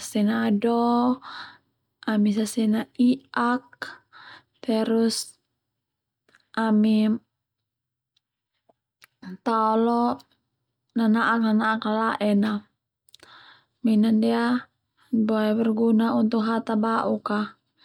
sasena ado ami sasena i'ak terus ami tao lo nana'ak -nana'ak lalaen a mina ndia boe berguna untuk hata bauk a